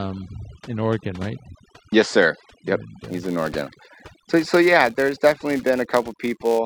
um, in Oregon, right? Yes, sir. Yep, and, uh... he's in Oregon. So so yeah, there's definitely been a couple people